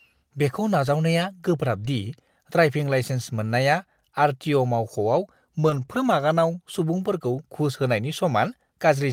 बेखौ नाजावनाया गोब्राब दि ड्राइभिं लाइसेन्स मोन्नाया आर.टि.अ'. मावख'आव मोनफ्रोम आगानाव सुबुंफोरखौ घुस होनायनि समान गाज्रि